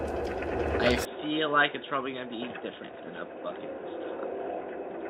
I feel like it's probably gonna be different than a bucket this time.